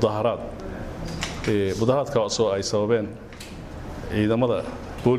mudaaharaad mudaaharaadkaasoo ay sababeen ciidamada